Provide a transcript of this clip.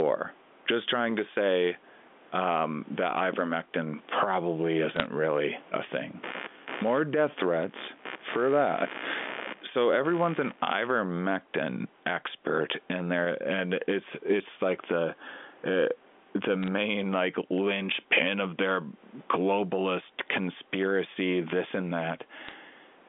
just trying to say um, that ivermectin probably isn't really a thing more death threats for that so everyone's an ivermectin expert in there and it's it's like the uh, the main like linchpin of their globalist conspiracy, this and that.